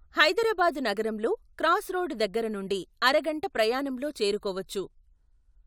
హైదరాబాదు నగరంలో క్రాస్రోడ్ దగ్గరనుండి అరగంట ప్రయాణంలో చేరుకోవచ్చు.